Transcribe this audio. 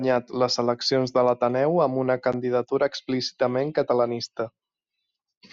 guanyat les eleccions de l'Ateneu amb una candidatura explícitament catalanista.